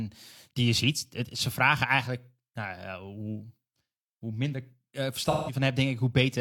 die je ziet. Het, ze vragen eigenlijk, nou, hoe, hoe minder eh, verstand van hebt, denk ik, hoe beter.